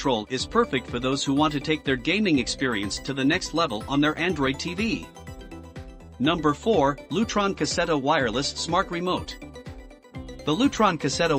Control is perfect for those who want to take their gaming experience to the next level on their Android TV. Number 4. Lutron Caseta Wireless Smart Remote The Lutron Caseta